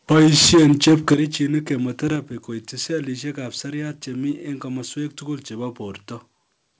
Boisien chepkerichinik chemotherapy koityi sellishek ab seriat chemi en komoswek tugul chebo borto